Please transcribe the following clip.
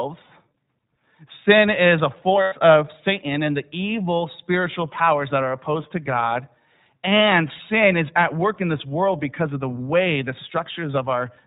Sin is a force of Satan and the evil spiritual powers that are opposed to God. And sin is at work in this world because of the way the structures of our